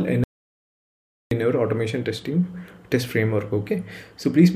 in your automation testing test framework. Okay, so please